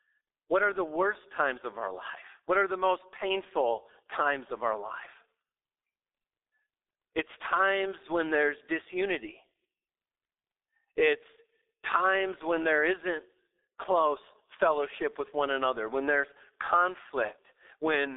What are the worst times of our life? What are the most painful times of our life? It's times when there's disunity. It's times when there isn't close fellowship with one another, when there's conflict, when